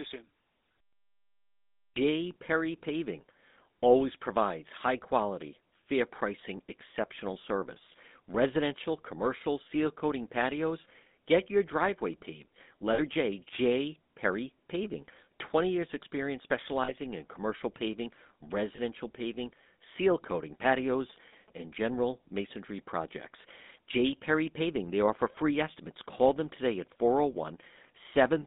you soon. J. Perry Paving always provides high quality, fair pricing, exceptional service. Residential, commercial, seal coating patios. Get your driveway paved. Letter J, J. Perry Paving. 20 years experience specializing in commercial paving, residential paving, seal coating patios and general masonry projects. J. Perry Paving, they offer free estimates. Call them today at 401 732